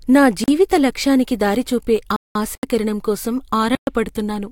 నా జీవిత లక్ష్యానికి దారి చూపే ఆశాకిరణం కోసం ఆరాటపడుతున్నాను.